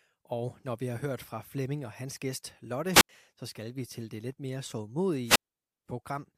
og når vi har hørt fra Flemming og hans gæst Lotte, så skal vi til det lidt mere så modige program,